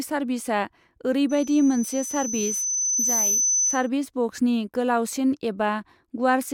सार्भिसा ओरैबायदि मोनसे सार्भिस जाय सार्भिस बक्सनि गोलावसिन एबा गुवारसिन